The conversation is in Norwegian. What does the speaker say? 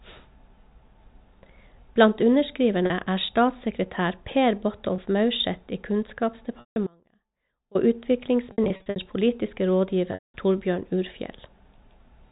Blant underskriverne er statssekretær Per Botolf Maurseth i Kunnskapsdepartementet og utviklingsministerens politiske rådgiver Torbjørn Urfjell.